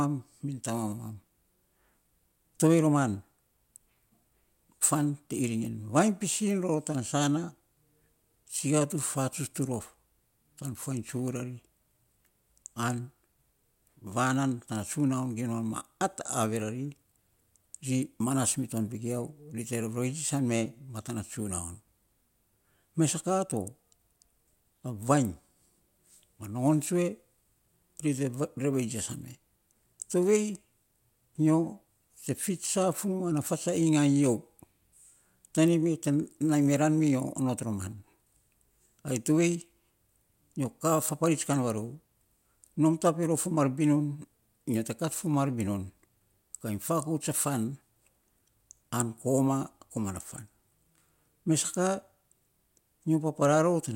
an men tamamam, tovei roman fan te iring en vainy pisin ror tana sana tsikia tu fifatsuts ta rof tan fuainy tsuvu rari, an vanan nan tsunaun gim ror ma ata koma rari, ri manats mi ton vegiau ri te rorosian me matan na tsunaun, mes sa ka to vainy ma nogon tsue ri te revei tsesan me tovei nyo te fits safunuu ana rats a igain yio, tanik me tan nai te meran mi nyo, ai tovei nyo, ka faparits korei na rou, notap iny rou a fo mar binun, kain fakouts a fan, an koma koma na fan, mes a ka nyo papara rou tana